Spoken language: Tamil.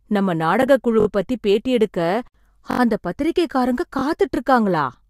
நம்ம நாடகக் குழு பத்தி பேட்டி எடுக்க அந்த பத்திரிக்கைக்காரங்க காத்துட்டு இருக்காங்களா?